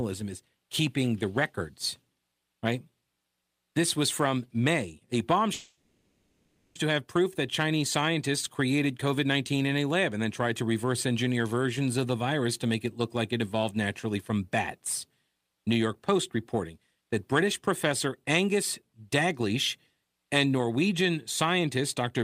journalism is keeping the records, right? This was from May. A bombshell to have proof that Chinese scientists created COVID 19 in a lab and then tried to reverse engineer versions of the virus to make it look like it evolved naturally from bats. New York Post reporting that British professor Angus Dalgleish and Norwegian scientist Dr.